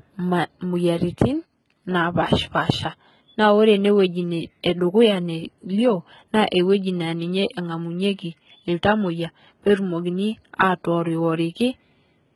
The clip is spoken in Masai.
moyiaritin naapashpaasha .naa ore eneweji edukuya nelio naa ninye engamunyieki iltamoyiak pee etumokini atoworiworiki